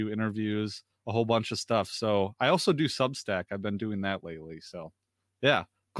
do interviews, a whole bunch of stuff. So I also do Substack. I've been doing that lately. So yeah,